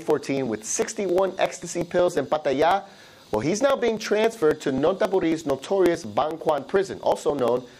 2014 with 61 ecstasy pills in Pattaya, well, he's now being transferred to Nonthaburi's notorious Bang Kwang prison, also known